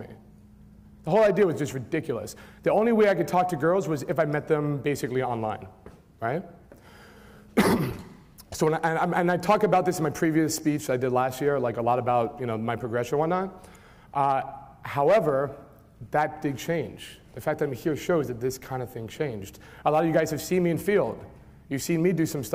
me. The whole idea was just ridiculous. The only way I could talk to girls was if I met them basically online, right? so when I, and, and, I talk about this in my previous speech I did last year, like a lot about you know my progression and whatnot. Uh, however, that did change. The fact that I'm here shows that this kind of thing changed. A lot of you guys have seen me in field. You've seen me do some stuff